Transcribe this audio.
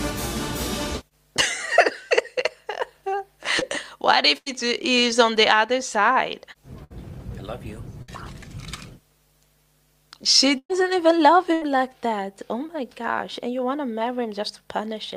what if it is on the other side? I love you. She doesn't even love him like that. Oh my gosh. And you want to marry him just to punish